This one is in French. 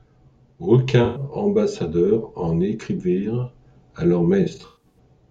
Aulcuns ambassadeurs en escripvirent à leurs maistres.